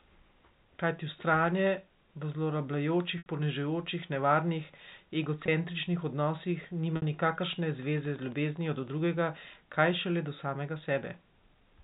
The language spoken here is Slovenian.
Kajti vztrajanje v zlorabljajočih, ponižujočih, nevarnih, egocentričnih odnosih nima nikakršne zveze z ljubeznijo do drugega, kaj šele do samega sebe!